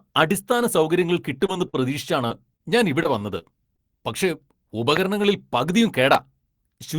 അടിസ്ഥാന സൗകര്യങ്ങൾ കിട്ടുമെന്ന് പ്രതീക്ഷിച്ചാണ് ഞാൻ ഇവിടെ വന്നത്, പക്ഷേ ഉപകരണങ്ങളിൽ പകുതിയും കേടാ,